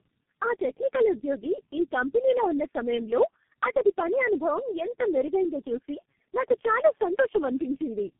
ఆ టెక్నికల్ ఉద్యోగి ఈ కంపెనీలో ఉన్న సమయంలో అతడి పని అనుభవం ఎంతగా మెరుగైందో చూసి నాకు చాలా సంతోషమనిపించింది.